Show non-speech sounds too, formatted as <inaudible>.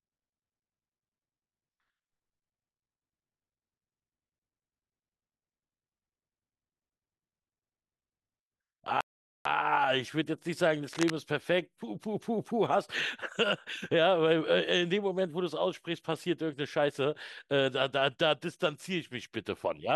Ah, ich würde jetzt nicht sagen, das Leben ist perfekt. Puh, puh, puh, puh, hast. <laughs> Ja, weil äh, in dem Moment, wo du es aussprichst, passiert irgendeine Scheiße. Äh, da, da, da distanziere ich mich bitte von, ja,